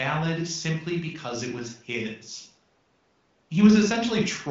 valid simply because it was his. He was essentially